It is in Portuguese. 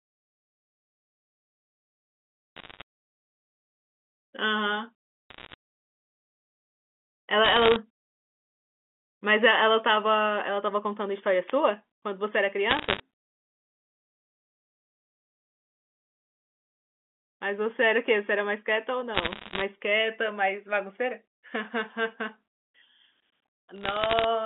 Aham. Ela, ela, mas e- ela tava, ela tava contando história sua quando você era criança? Mas você era o quê? Você era mais quieta ou não? Mais quieta, mais bagunceira? Nossa,